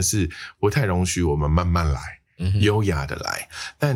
是不太容许我们慢慢来，优雅的来。但